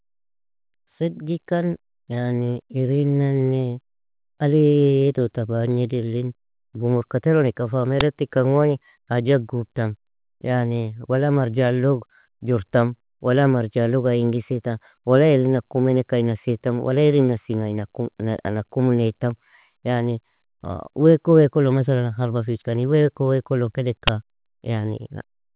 صدق ikan, yani irinane alay tota bagnedelin, gumurka teron ika fa miretikan goni haja gubtam. Yani wala marjalog jortam, wala marjalog ay ingis ita, wala iri nakumineka ay nas itam, wala iri nasinga ay nakumuneitam. Yani weaku weakulo masalana harba fiijkani, weaku weakulo kedeka yani